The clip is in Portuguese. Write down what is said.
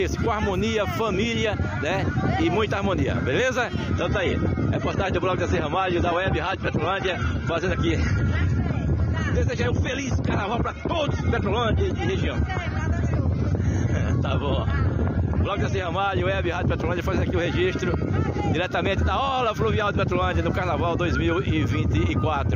esse, com harmonia, família, né? E muita harmonia, beleza? Então tá aí. É postagem do blog da Serra Malho, da Web Rádio Petrolândia, fazendo aqui. aí um feliz carnaval para todos de Petrolândia e de região. tá bom. Blog José Ramalho, Web Rádio Petrolândia, fazendo aqui o registro diretamente da Orla Fluvial de Petrolândia no Carnaval 2024.